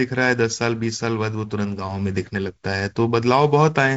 दिख रहा है दस साल बीस साल बाद वो तुरंत गांव में दिखने लगता है तो बदलाव बहुत आए